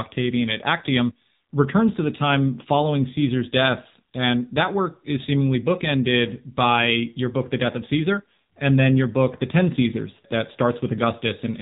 Octavian at Actium, returns to the time following Caesar's death. And that work is seemingly bookended by your book, The Death of Caesar, and then your book, The Ten Caesars, that starts with Augustus and,